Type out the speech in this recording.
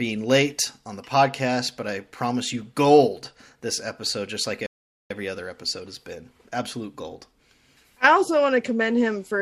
being late on the podcast, but I promise you gold this episode, just like every other episode has been. Absolute gold. I also want to commend him for